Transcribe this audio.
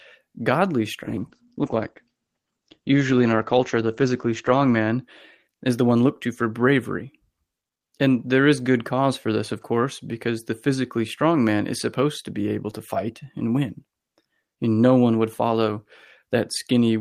godly strength look like? Usually in our culture, the physically strong man is the one looked to for bravery. And there is good cause for this, of course, because the physically strong man is supposed to be able to fight and win. And no one would follow that skinny,